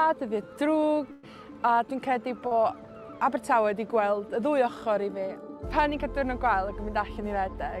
dyddiau drwg a dwi'n credu bod Abertawe wedi gweld y ddwy ochr i fi. Pan ni'n cael diwrnod gweld ac yn mynd allan i'r edeg,